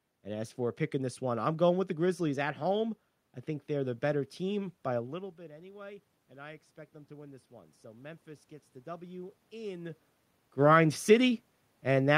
And as for picking this one, I'm going with the Grizzlies at home. I think they're the better team by a little bit anyway, and I expect them to win this one. So Memphis gets the W in Grind City, and